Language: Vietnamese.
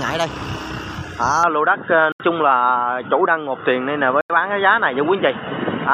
Ngãi đây à, lô đất à, nói chung là chủ đang ngộp tiền nên là mới bán cái giá này cho quý anh chị à,